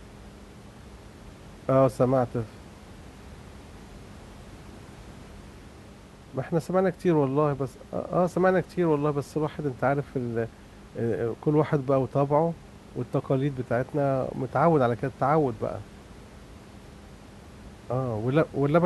اه سمعت ما احنا سمعنا كتير والله بس اه آه، سمعنا كتير والله بس الواحد انت عارف ال... آه، آه، كل واحد بقى وطبعه والتقاليد بتاعتنا متعود على كده تعود بقى اه والل- واللبن